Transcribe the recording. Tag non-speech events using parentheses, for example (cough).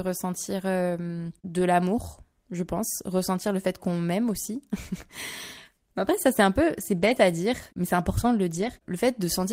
ressentir euh, de l'amour, je pense, ressentir le fait qu'on m'aime aussi. (laughs) Après, ça c'est un peu, c'est bête à dire, mais c'est important de le dire. Le fait de sentir